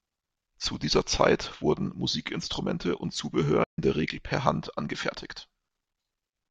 Zu dieser Zeit wurden Musikinstrumente und Zubehör in der Regel per Hand angefertigt.